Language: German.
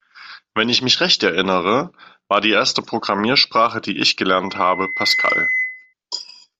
Wenn ich mich recht erinnere, war die erste Programmiersprache, die ich gelernt habe, Pascal.